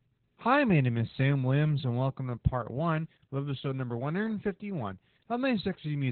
Hi, my name is Sam Williams, and welcome to part one of episode number 151 of my 60 Music